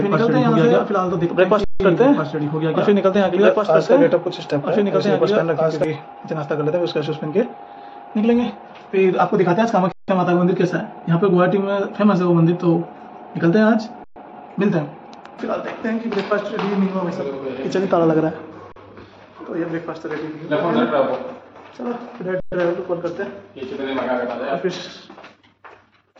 फिर निकलते हैं यहाँ से फिलहाल तो देखते हैं कि ब्रेकफास्ट रेडी हो गया क्या तो ब्रेकफास्ट करते हैं और फिर निकलते हैं लिए आज का गेटअप कुछ स्टेप है अभी स्लीपर्स पहन रखें क्योंकि इतना नाश्ता कर लेते हैं उसका शूज़ पहन के निकलेंगे फिर आपको दिखाते हैं आज कामाख्या माता का मंदिर कैसा है यहाँ पर गुवाहाटी में फेमस है वो मंदिर तो निकलते हैं आज मिलते हैं फिलहाल देखते हैं कि ब्रेकफास्ट रेडी नहीं हुआ वैसा किचन ताला लग रहा है तो ये ब्रेकफास्ट रेडी है चलो फिर ड्राइवर को कॉल करते हैं और फिर